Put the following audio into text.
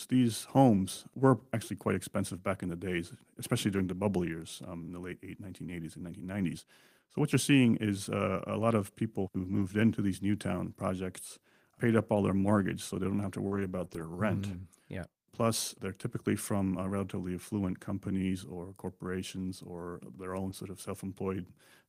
these homes were actually quite expensive back in the days, especially during the bubble years um, in the late 1980s and 1990s. So, what you're seeing is uh, a lot of people who moved into these new town projects paid up all their mortgage so they don't have to worry about their rent. Mm, yeah. Plus, they're typically from uh, relatively affluent companies or corporations or their own sort of self employed